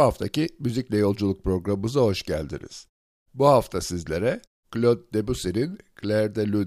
haftaki Müzikle Yolculuk programımıza hoş geldiniz. Bu hafta sizlere Claude Debussy'nin Claire de Lune